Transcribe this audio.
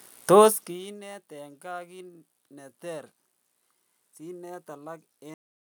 Tos kinet en gaa kit neter sinet alak en